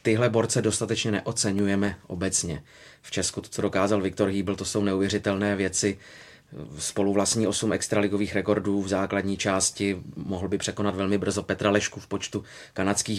tyhle borce dostatečně neocenujeme obecně. V Česku to, co dokázal Viktor Hýbl, to jsou neuvěřitelné věci. Spolu vlastní 8 extraligových rekordů v základní části mohl by překonat velmi brzo Petra Lešku v počtu kanadských